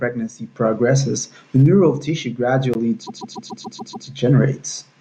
pregnancy progresses, the neural tissue gradually degenerates.